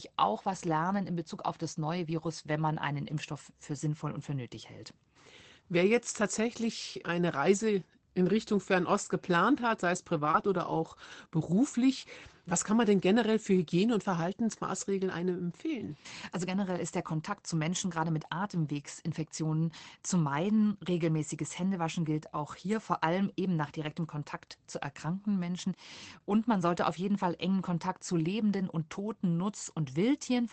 auch auch was lernen in Bezug auf das neue Virus, wenn man einen Impfstoff für sinnvoll und für nötig hält. Wer jetzt tatsächlich eine Reise in Richtung Fernost geplant hat, sei es privat oder auch beruflich, was kann man denn generell für Hygiene- und Verhaltensmaßregeln einem empfehlen? Also generell ist der Kontakt zu Menschen gerade mit Atemwegsinfektionen zu meiden. Regelmäßiges Händewaschen gilt auch hier, vor allem eben nach direktem Kontakt zu erkrankten Menschen. Und man sollte auf jeden Fall engen Kontakt zu lebenden und toten Nutz- und Wildtieren